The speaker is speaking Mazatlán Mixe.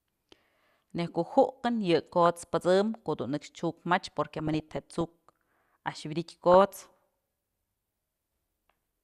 Nej ko'o ju'ukën yë kot's pësëmbë kodun nëkx t'siuk mach porque manytë je'e t'suk a'ax wi'idytyë kot's.